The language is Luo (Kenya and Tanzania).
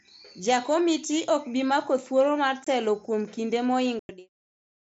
ja komiti ok bi mako thuolo mar telo kuom kinde moingo diriyo